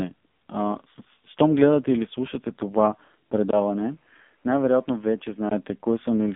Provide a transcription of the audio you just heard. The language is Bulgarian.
А, с, щом гледате или слушате това предаване, най-вероятно вече знаете кой съм или